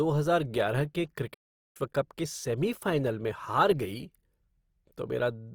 दो हजार ग्यारह के क्रिकेट विश्व कप के सेमीफ़ाइनल में हार गई तो मेरा दिल